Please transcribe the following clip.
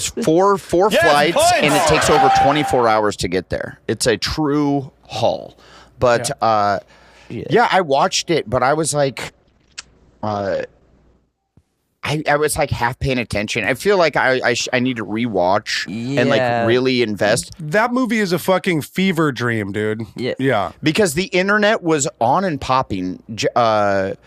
four four yes, flights points. and it takes over twenty four hours to get there. It's a true haul. But yeah. Uh, yeah. yeah. I watched it, but I was like uh, I, I was like half paying attention. I feel like I I, I need to rewatch yeah. and like really invest. That movie is a fucking fever dream, dude. Yeah, yeah. Because the internet was on and popping. Uh,